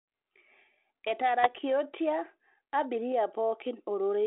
etaarakiotia abiria pooki ororei